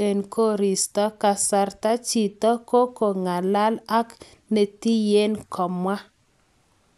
eng korista kasarta jito ko ko ngalalek ak netiyen."komwa.